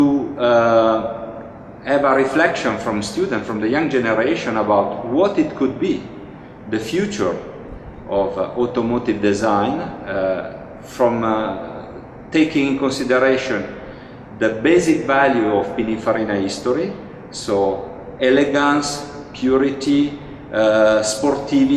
to uh, have a reflection from students, from the young generation about what it could be the future of uh, automotive design uh, from uh, taking in consideration the basic value of Pininfarina history, so elegance, purity, uh, sportivity,